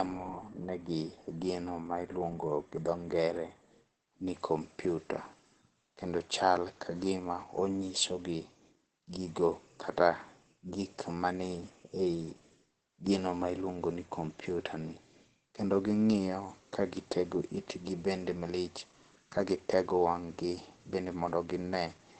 Siemonigi gino ma iluongo gi dho ngere ni kompiuta kendo chal kagima onyisogi gigo kata gik mani ei gino mailuongo ni kompiutano. Kendo ging'iyo kagitego itgi bende malich, kagitego wang'gi mondo gine